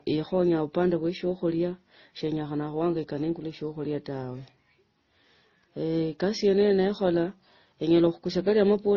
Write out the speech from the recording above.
ikhonya upande wa khulia shienyekha khuhangaka nengula shiokulia tawe kasi yene yo nekjola nyala khikusia kali na amapwoni